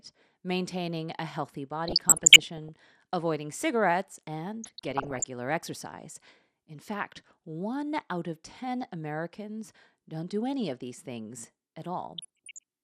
maintaining a healthy body composition, avoiding cigarettes, and getting regular exercise. In fact, 1 out of 10 Americans don't do any of these things at all.